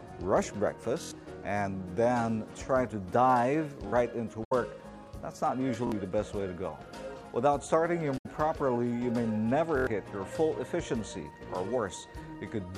rush breakfast and then try to dive right into work, that's not usually the best way to go. Without starting your properly, you may never hit your full efficiency, or worse, you could